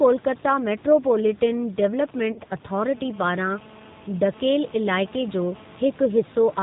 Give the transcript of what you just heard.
Kolkata metropolitan development authority पारां ढकेल इलाइक़े जो हिकु हिसो